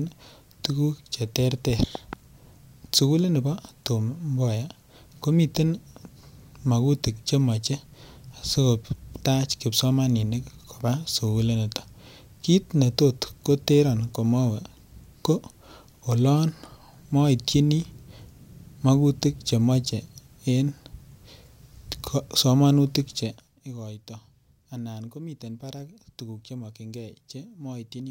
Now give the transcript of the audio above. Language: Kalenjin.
tukuk cheterter sugulini bo Tom Mboya komiten magutik chemoche asikotach kipsomaninik kopaa sigulinito kit netot koteron amowe koo olon moityini magutik chemoche en somanutik che ikoito anan komiten barak tuguk chemokyinge che moityin